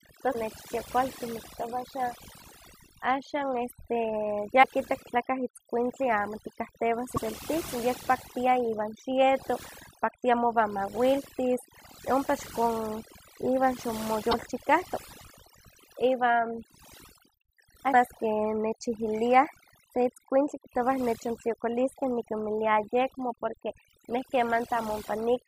tos onechtliokoltih nikihtowa axan este, ya yonikitak tlakah itzkuintli amo tikahtewas iseltihtzin, yeh kipaktia iwan xieto, kipaktia mowan mawiltis, ompa xikon, iwan ximoyolchikahto. Iwan maske nechihiliah se itzkuintli kihtowah nechontliokoliskeh nikinmilia ayekmo porque neh kemanti amo ompa nikah